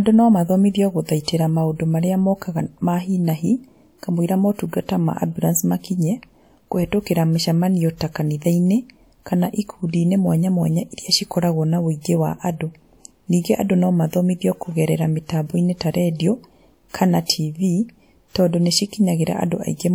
Andũ no mathimithio gũthaitĩra maũndũ marĩa mokaga hi na hi, kamũira motungata ma ambulance makinye, kũhĩtũkĩra mĩcemanio ta kanitha-inĩ kana ikundi-inĩ mwanya mwanya iria ikoragwo na ũingĩ wa andũ, ningĩ andũ no mathomithio kũgerera mĩtambo-inĩ ta rendiũ kana tibii, tondũ nĩ cikinyagĩra andũ aingĩ